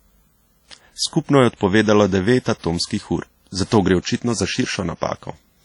Skupno je odpovedalo devet atomskih ur, zato gre očitno za širšo napako.